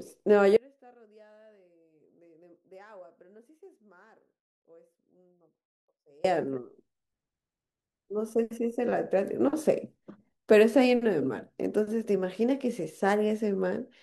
s- Nueva York océano no sé si es el Atlántico, no sé, pero está lleno de mar. Entonces, ¿te imaginas que se salga ese mar